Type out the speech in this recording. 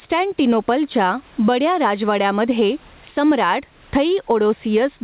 कॉन्स्टॅन्टिनोपलच्या बड्या राजवाड्यामध्ये सम्राट थइओडोसियस